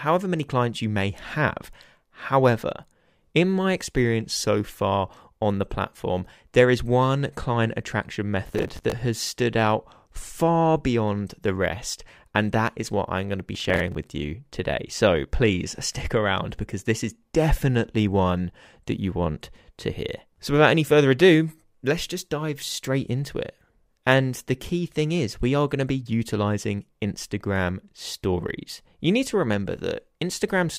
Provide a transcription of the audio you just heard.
however many clients you may have. However, in my experience so far on the platform, there is one client attraction method that has stood out far beyond the rest. And that is what I'm going to be sharing with you today. So please stick around because this is definitely one that you want to hear. So, without any further ado, let's just dive straight into it. And the key thing is, we are going to be utilizing Instagram stories. You need to remember that Instagram